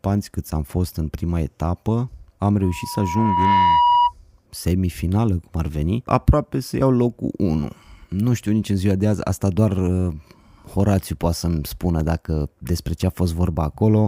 câți am fost în prima etapă, am reușit să ajung în semifinală, cum ar veni, aproape să iau locul 1. Nu știu nici în ziua de azi, asta doar uh, Horațiu poate să-mi spună dacă despre ce a fost vorba acolo,